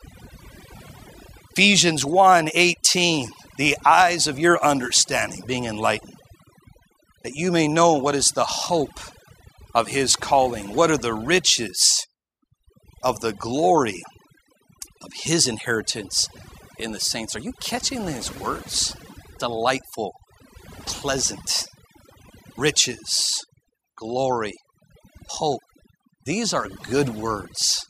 Ephesians 1 18, the eyes of your understanding being enlightened, that you may know what is the hope of his calling, what are the riches of the glory of his inheritance in the saints. Are you catching these words? Delightful, pleasant, riches, glory, hope, these are good words.